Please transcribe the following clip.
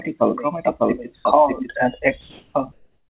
as grammatical subject is called an active clause.